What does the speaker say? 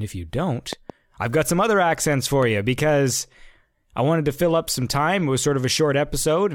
if you don't, I've got some other accents for you because I wanted to fill up some time. It was sort of a short episode,